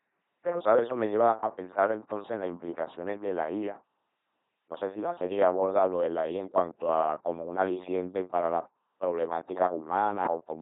pero sabe, eso me lleva a pensar entonces en las implicaciones de la IA. No sé si la serie aborda lo de la IA en cuanto a como un aliciente para las problemáticas humanas o